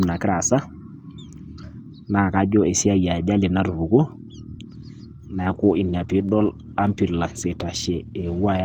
nagira aasa naakajo esiai eajali natupukuo, neaku ina piidol ambulance eitashe eepuo aya